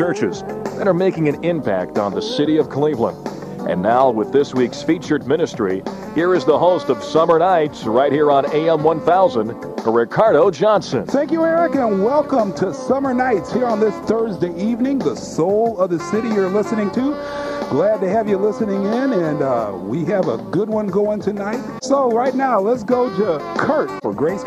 churches that are making an impact on the city of Cleveland. And now, with this week's featured ministry, here is the host of Summer Nights right here on AM 1000, Ricardo Johnson. Thank you, Eric, and welcome to Summer Nights here on this Thursday evening, the soul of the city you're listening to. Glad to have you listening in, and uh, we have a good one going tonight. So, right now, let's go to Kurt for Grace